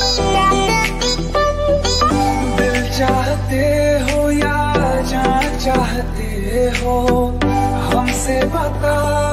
दिल चाहते हो या जान चाहते हो हमसे बताओ